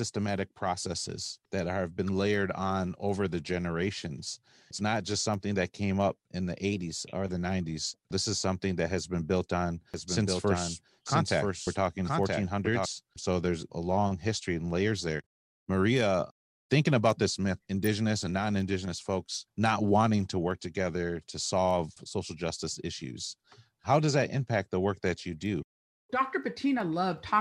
systematic processes that have been layered on over the generations. It's not just something that came up in the 80s or the 90s. This is something that has been built on since first contact. We're talking 1400s. So there's a long history and layers there. Maria, thinking about this myth, indigenous and non indigenous folks not wanting to work together to solve social justice issues. How does that impact the work that you do? Dr. Bettina Love talks